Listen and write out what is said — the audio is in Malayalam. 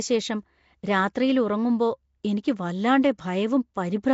കണ്ടശേഷം രാത്രിയിൽ ഉറങ്ങുമ്പോ എനിക്ക് വല്ലാണ്ടെ ഭയവും പരിഭ്രാന്തിയും